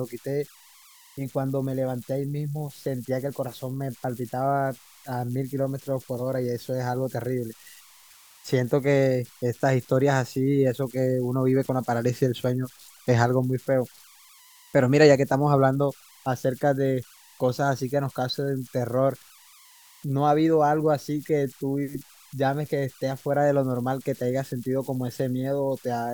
lo quité y cuando me levanté ahí mismo, sentía que el corazón me palpitaba a mil kilómetros por hora y eso es algo terrible. Siento que estas historias así, eso que uno vive con la parálisis del sueño, es algo muy feo. Pero mira, ya que estamos hablando acerca de cosas así que nos causen terror, ¿no ha habido algo así que tú llames que esté afuera de lo normal, que te haya sentido como ese miedo o te